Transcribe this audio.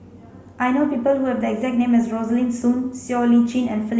I know people who have the exact name as Rosaline Soon Siow Lee Chin and